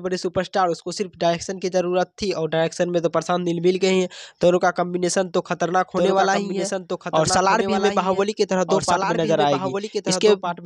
बड़े सुपरस्टार उसको सिर्फ डायरेक्शन की ज़रूरत थी और डायरेक्शन में तो प्रशांत नील मिल गए हैं दोनों का कॉम्बिनेशन तो खतरनाक होने वाला ही है और सलार भी हमें बाहुबली की तरह दो पार्ट में नजर आएगी इसके